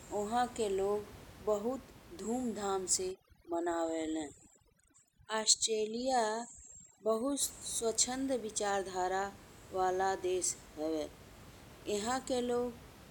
ओहाके लोग बहुत धूमधाम से मनावेलें। ऑस्ट्रेलिया बहुत स्वच्छंद विचारधारा वाला देश हवे। एहाके लोग